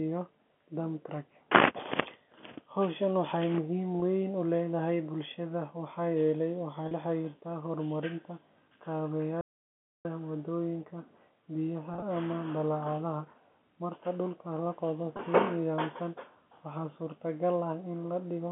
iyo dump truck. Hawshan waxay muhiim weyn u leedahay bulshada maxaa yeelay waxay la xiriirtaa horumarinta kaabeyaasha waddooyinka, biyaha, ama bullaacadaha. Marka dhulka la qodo si nidaamsan waxaa suurtagal ah in la dhigo